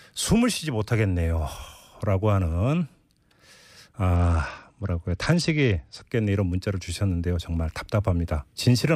숨을 쉬지 못하겠네요. 라고 하는, 아, 뭐라고요. 탄식이 섞였네 이런 문자를 주셨는데요. 정말 답답합니다. 진실은